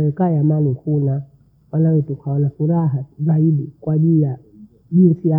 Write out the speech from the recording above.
nekae ambaye ni kula kala hukutani furaha zaidi kwajili ya jinsi ya